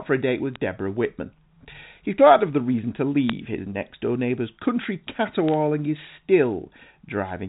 for a date with Deborah Whitman. He's glad of the reason to leave. His next door neighbour's country caterwauling is still driving